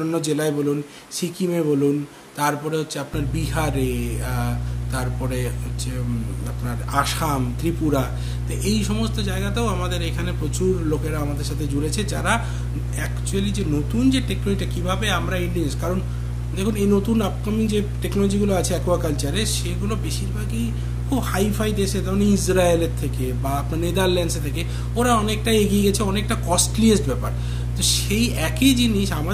অন্যান্য জেলায় বলুন সিকিমে বলুন তারপরে হচ্ছে আপনার বিহারে তারপরে হচ্ছে আপনার আসাম ত্রিপুরা তো এই সমস্ত জায়গাতেও আমাদের এখানে প্রচুর লোকেরা আমাদের সাথে জুড়েছে যারা অ্যাকচুয়ালি যে নতুন যে টেকনোলজিটা কীভাবে আমরা ইন্ডিয়েন্স কারণ দেখুন এই নতুন আপকামিং যে টেকনোলজিগুলো আছে অ্যাকোয়াকালচারে সেগুলো বেশিরভাগই খুব হাইফাই দেশে যেমন ইসরায়েলের থেকে বা আপনার নেদারল্যান্ডসে থেকে ওরা অনেকটা এগিয়ে গেছে অনেকটা কস্টলিয়েস্ট ব্যাপার তো সেই একই জিনিস আমাদের